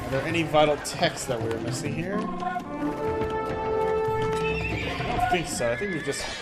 there any vital texts that we're missing here? I don't think so. I think we've just